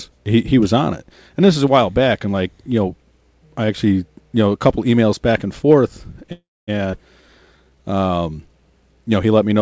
he, he was on it. And this is a while back. And like, you know, I actually, you know, a couple emails back and forth. And, um, you know, he let me know